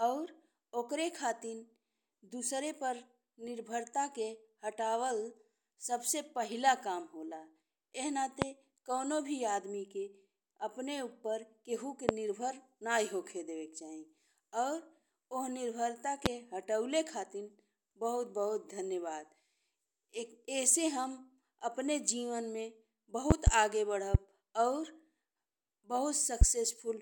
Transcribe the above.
और ओकरे खातिर दुसरे पर निर्भरता के हटावल सबसे पहिला काम होला। एह नाते कउनो भी आदमी के अपने उप्पर केहू के निर्भर नहीं होखे देवे के चाही और ओह निर्भरता के हटावे खातिर बहुत बहुत धन्यवाद। एहसे हम अपने जीवन में बहुत आगे बढ़ब और बहुत सफल